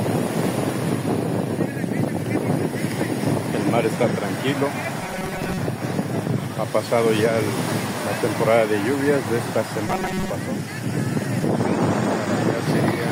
estar está tranquilo. Ha pasado ya la temporada de lluvias de esta semana que pasó. Ya sería